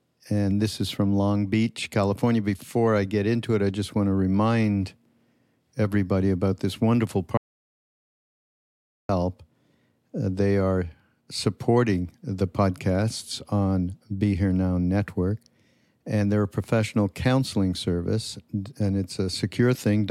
And this is from Long Beach, California. Before I get into it, I just want to remind everybody about this wonderful BetterHelp. Uh, they are supporting the podcasts on Be Here Now Network. And they're a professional counseling service, and it's a secure thing